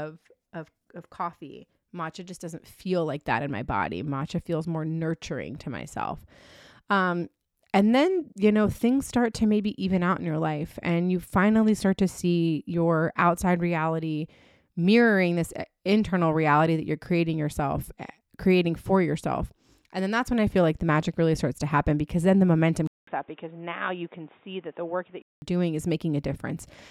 of of of coffee. Matcha just doesn't feel like that in my body. Matcha feels more nurturing to myself. Um, and then, you know, things start to maybe even out in your life, and you finally start to see your outside reality mirroring this eh, internal reality that you're creating yourself, eh, creating for yourself. And then that's when I feel like the magic really starts to happen because then the momentum kicks up because now you can see that the work that you're doing is making a difference.